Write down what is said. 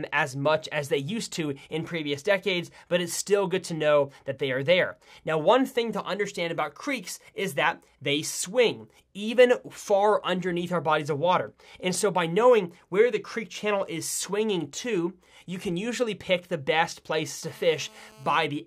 as much as they used to in previous decades, but it's still good to know that they are there. Now, one thing to understand about creeks is that they swing even far underneath our bodies of water. And so by knowing where the creek channel is swinging to, you can usually pick the best place to fish by the